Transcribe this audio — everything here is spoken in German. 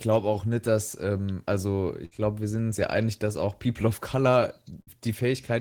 glaube auch nicht, dass, ähm, also ich glaube, wir sind uns ja einig, dass auch People of Color die Fähigkeit